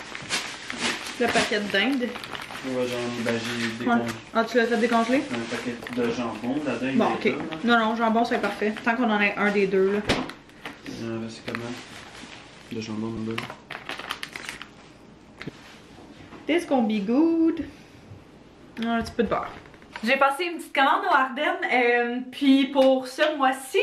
le paquet de dinde? Ouais, ben, j'ai décongelé. Ah, tu l'as fait décongeler? Un paquet de jambon, la dinde. Bon, ok. non, non, jambon, c'est parfait. Tant qu'on en a un des deux, là. Euh, c'est comment? Le jambon, mettons tombé. Est-ce qu'on be good. Un petit peu de beurre. J'ai passé une petite commande au Ardennes, euh, puis pour ce mois-ci,